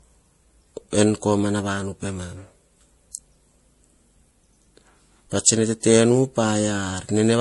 en komana vanu pemam kes vets tavanu. Tsa tsoe ar buanavi